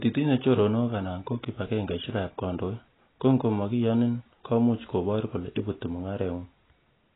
itinye choronok anan ko kibag'eng'esiekab kondoik, ko ng'o mokiyonyin komuch kobor kole ibuti mung'aret.